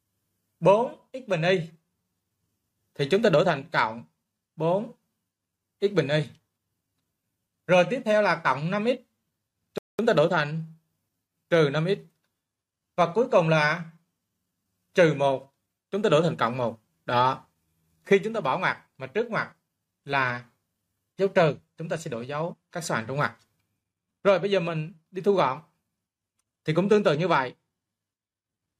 4 x bình y thì chúng ta đổi thành cộng 4 x bình y. Rồi tiếp theo là cộng 5x chúng ta đổi thành trừ 5x. Và cuối cùng là trừ 1 chúng ta đổi thành cộng 1. Đó. Khi chúng ta bỏ ngoặc mà trước ngoặc là dấu trừ, chúng ta sẽ đổi dấu các số trong ngoặc. Rồi bây giờ mình đi thu gọn. Thì cũng tương tự như vậy,